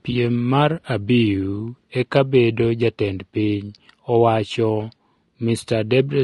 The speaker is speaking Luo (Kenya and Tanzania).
Japiem mar Abiy e kabedo jatend piny owacho Mr.